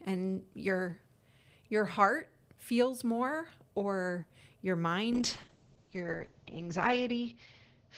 and your your heart feels more, or your mind, your anxiety,